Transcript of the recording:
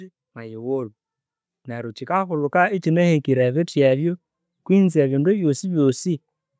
mwe yighulhu neryo neryo kikahulhuka ikinahekire ebithi ebyo kwinzi ebindu byosibyosi,